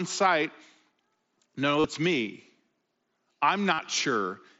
site, no, it's me. I'm not sure